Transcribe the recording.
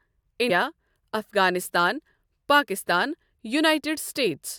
، India, Afghanistan, Pakistan, United States.